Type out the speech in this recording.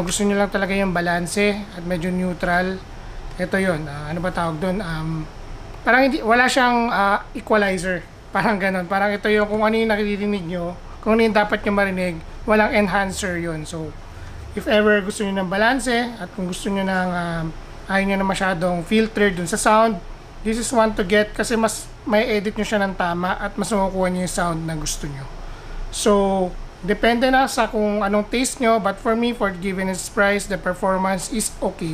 gusto niyo lang talaga yung balance at medyo neutral ito yun uh, ano ba tawag doon um, parang hindi, wala siyang uh, equalizer. Parang ganun. Parang ito yung kung ano yung nakikinig nyo, kung ano yung dapat nyo marinig, walang enhancer yun. So, if ever gusto nyo ng balance at kung gusto nyo ng um, ayaw nyo na masyadong filter dun sa sound, this is one to get kasi mas may edit nyo siya ng tama at mas makukuha nyo yung sound na gusto nyo. So, depende na sa kung anong taste nyo but for me, for given its price, the performance is okay.